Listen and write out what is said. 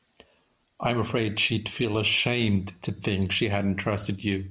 I'm afraid she'd feel ashamed to think she hadn't trusted you.